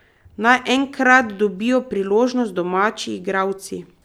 Naj enkrat dobijo priložnost domači igralci.